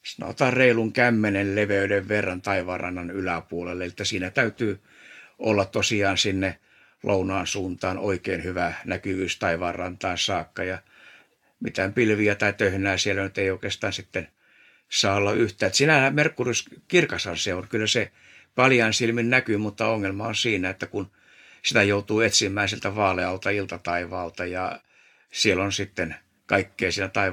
sanotaan reilun kämmenen leveyden verran taivaanrannan yläpuolelle, että siinä täytyy olla tosiaan sinne – lounaan suuntaan oikein hyvä näkyvyys taivaanrantaan saakka ja mitään pilviä tai töhnää siellä nyt ei oikeastaan sitten saa olla yhtä. Et sinällään Merkurius kirkashan se on, kyllä se paljon silmin näkyy, mutta ongelma on siinä, että kun sitä joutuu etsimään sieltä vaalealta iltataivaalta ja siellä on sitten kaikkea siinä